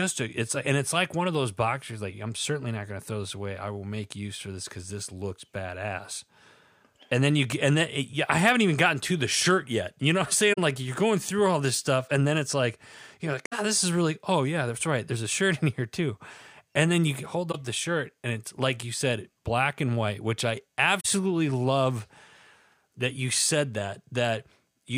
just a it's and it's like one of those boxers like I'm certainly not going to throw this away. I will make use for this because this looks badass. And then you and then it, I haven't even gotten to the shirt yet. You know what I'm saying? Like you're going through all this stuff, and then it's like you're like, God, this is really. Oh yeah, that's right. There's a shirt in here too. And then you hold up the shirt, and it's like you said, black and white, which I absolutely love that you said that, that you